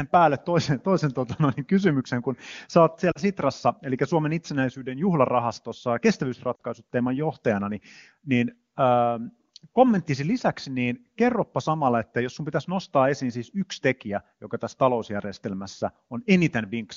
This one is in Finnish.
päälle toisen, toisen tota noin, kysymyksen, kun sä oot siellä Sitrassa, eli Suomen itsenäisyyden juhlarahastossa kestävyysratkaisut teeman johtajana, niin, niin öö, kommenttisi lisäksi, niin kerroppa samalla, että jos sun pitäisi nostaa esiin siis yksi tekijä, joka tässä talousjärjestelmässä on eniten vinksalla